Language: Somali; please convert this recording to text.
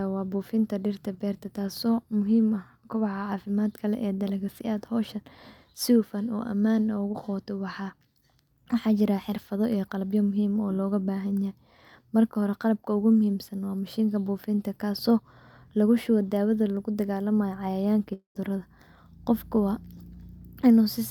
waa buufinta dhirta beerta taaso muhiim u ah kobcaha caafimadka leh ee dalga si aad hawsha si hufan oo aman ogu qoda waxaa jira xirfada iyo qalabya muhiim oo looga bahanyahe marka hore qalabka ogu muhiimsan waa mashinta buufinta kaaso lagushuba dawada laguladagaalamayo cayayanka cudurada. Qofka waa inu si